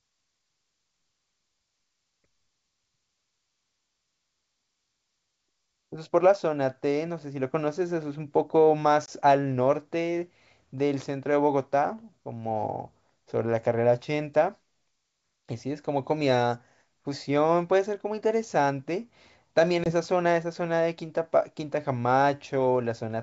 Eso es por la zona T, no sé si lo conoces, eso es un poco más al norte del centro de Bogotá, como sobre la carrera 80. Y sí, es como comida fusión, puede ser como interesante. También esa zona, esa zona de Quinta, Pa- Quinta Camacho, la zona